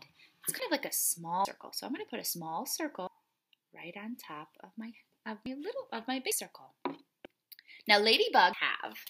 It's kind of like a small circle. So I'm going to put a small circle right on top of my of my little of my big circle. Now ladybugs have